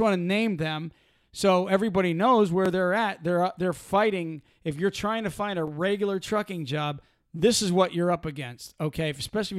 want to name them so everybody knows where they're at. They're uh, they're fighting. If you're trying to find a regular trucking job, this is what you're up against. Okay, especially if